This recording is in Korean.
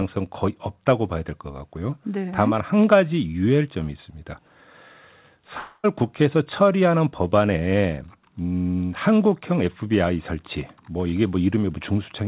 가능성 거의 없다고 봐야 될 것 같고요. 네. 다만 한 가지 유의점이 있습니다. 4월 국회에서 처리하는 법안에 음, 한국형 FBI 설치 뭐 이게 뭐 이름이 뭐 중수청이니